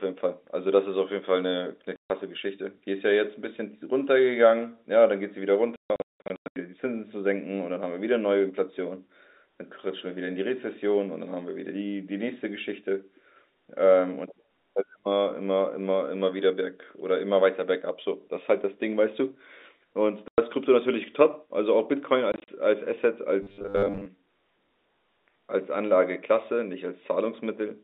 jeden Fall. Also das ist auf jeden Fall eine, eine krasse Geschichte. Die ist ja jetzt ein bisschen runtergegangen, ja, dann geht sie wieder runter und dann fangen sie an, wieder die Zinsen zu senken und dann haben wir wieder neue Inflation. Dann rutschen wir wieder in die Rezession und dann haben wir wieder die, die nächste Geschichte. Ähm, und halt immer, immer, immer, immer wieder berg oder immer weiter bergab. So, das ist halt das Ding, weißt du. Und ist Krypto natürlich top. Also auch Bitcoin als, als Asset, als, ähm, als Anlageklasse, nicht als Zahlungsmittel.